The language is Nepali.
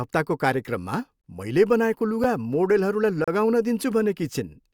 हप्ताको कार्यक्रममा मैले बनाएको लुगा मोडेलहरूलाई लगाउन दिन्छु भनेकी छिन्।